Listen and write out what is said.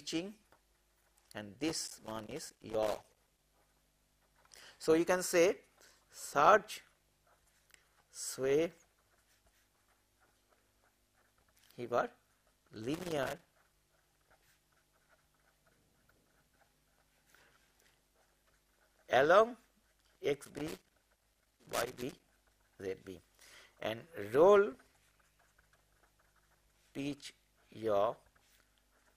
pitching and this one is yaw. So, you can say surge, sway, here linear along xb, yb, zb and roll pitch yaw